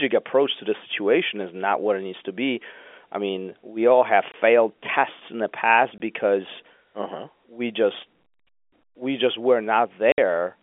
approach to the situation is not what it needs to be i mean we all have failed tests in the past because uh-huh. we just we just were not there